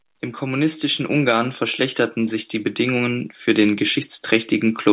Im kommunistischen Ungarn verschlechterten sich die Bedingungen für den geschichtsträchtigen Klub.